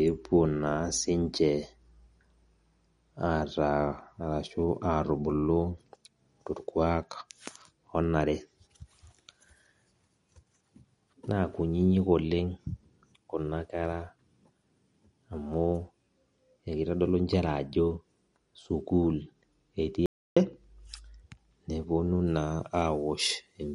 pepuo naa sinche ataa arashu atubulu torkuak onare. Na kunyinyik oleng kuna kera amu ekitodolu njere ajo sukuul etii neponu naa awosh